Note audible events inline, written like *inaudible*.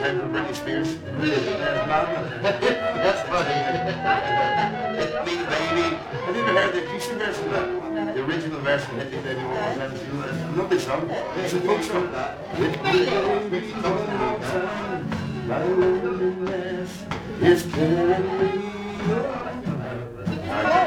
Time for Britney Spears. Really? Yeah, mad, *laughs* That's funny. Hit Me Baby. Have you ever heard the acoustic version of that? The original version, Hit Me Baby One More Time. It's a lovely song. It's a folk song. Hit Me Baby One More Time. My loneliness is killing me. Keep